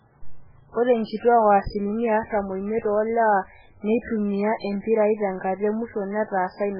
ore inkituaak o asilimia artam oimiet oolewa neitumia impirai tenkata emusho nataasa ina